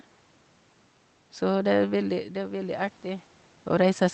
Så det er veldig det er veldig artig å reise